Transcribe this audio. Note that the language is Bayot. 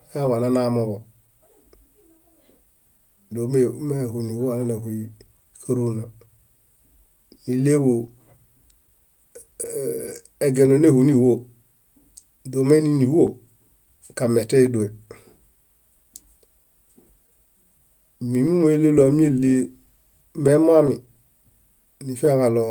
nañaḃanaamoro mehui níɦuo aanahui káruna. Níɭeġu egieno néhui níɦuo domeini níɦuo kameteedoe minimuleɭeɭelo amiɭii meloomi, nifiaġalo